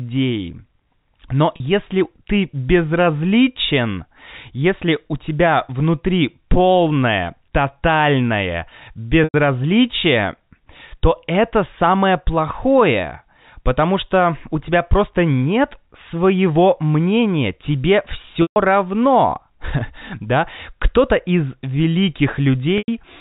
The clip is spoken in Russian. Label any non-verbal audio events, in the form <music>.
идеи. Но если ты безразличен, если у тебя внутри полное, тотальное безразличие, то это самое плохое, потому что у тебя просто нет своего мнения, тебе все равно. <laughs> Да, кто-то из великих людей